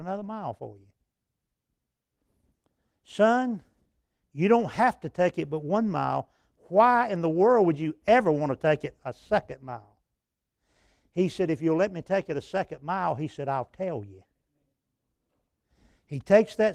another mile for you. Son, you don't have to take it but one mile. Why in the world would you ever want to take it a second mile? He said, If you'll let me take it a second mile, he said, I'll tell you. He takes that